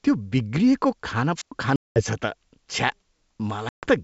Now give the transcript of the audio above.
त्यो बिग्रिएको खाना खानुभएछ त। छ्या! मलाई त